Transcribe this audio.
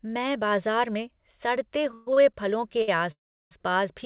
मैं बाज़ार में सड़ते हुए फलों के आस पास